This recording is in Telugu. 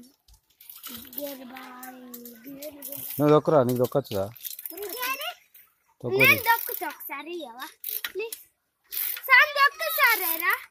ఒక్కసారి సార్